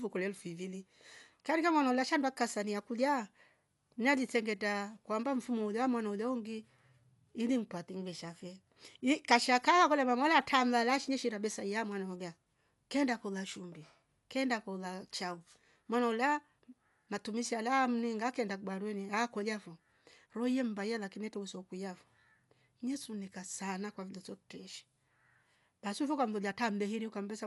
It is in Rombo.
kwele elvu ivili. karika mwanga la ushaula ndwa wakasania kulia miadi sengeta kwa mfumo ulio mwana uliongi ili mpate ngeshafe ii kashaka holema ngola tamla lashnishi ra besa liamwana ia mwana waolia kienda kula shumbia. kenda kula shamfu mwana ula matumizi ya ana mninga kenda kubaninwe akuliarfo rweiam mbayela lakini tunso kwiafo nisunika sana kwa mlotese teishi basi uvuka mlolia tambe hiri ukamndosa